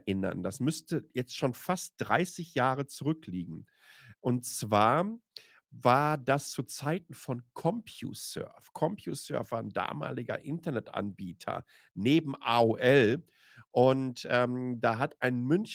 erinnern. Das müsste jetzt schon fast 30 Jahre zurückliegen. Und zwar war das zu Zeiten von CompuServe. CompuServe war ein damaliger Internetanbieter neben AOL. Und ähm, da hat ein Münchner